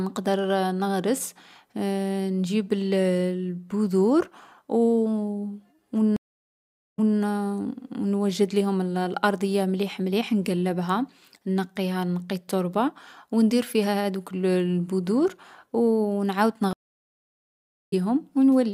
ن-نقدر نغرس. نجيب البذور و نوجد ليهم الأرضية مليح مليح نقلبها، ناقيها نقي التربة وندير فيها هاذوك البذور، ونعاود نغطي نسقيهم و نولي